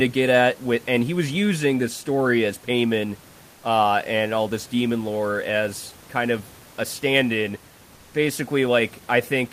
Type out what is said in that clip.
to get at with, and he was using this story as Paimon uh, and all this demon lore as kind of a stand-in, basically like I think